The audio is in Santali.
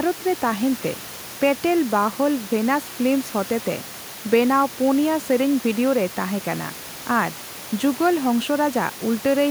ᱵᱷᱟᱨᱚᱛᱨᱮ ᱛᱟᱦᱮᱸᱱᱛᱮ, ᱯᱮᱹᱴᱮᱞ ᱵᱟᱦᱚᱞ ᱵᱷᱮᱱᱟᱥ ᱯᱷᱤᱞᱤᱢᱥ ᱦᱚᱛᱮᱛᱮ ᱵᱮᱱᱟᱣ ᱯᱩᱱᱭᱟ ᱥᱮᱹᱨᱮᱹᱧ ᱵᱷᱤᱰᱤᱣᱳ ᱨᱮᱭ ᱛᱟᱦᱮᱸᱠᱟᱱᱟ ᱟᱨ ᱡᱩᱜᱚᱞ ᱦᱚᱝᱥᱚᱨᱟᱡᱽ ᱟᱜ ᱩᱞᱴᱟᱹ ᱨᱮᱭ